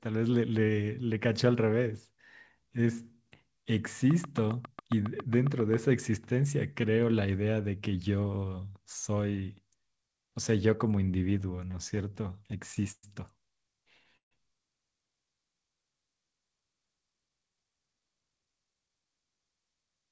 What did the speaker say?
tal vez le, le, le cachó al revés. es existo y de- dentro de esa existencia creo la idea de que yo soy, o sea, yo como individuo, ¿no es cierto? Existo.